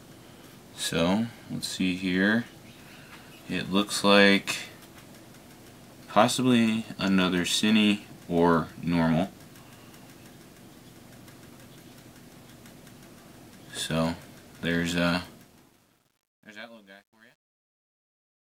So, let's see here. It looks like possibly another Cine or normal. So there's uh, there's that little guy for you.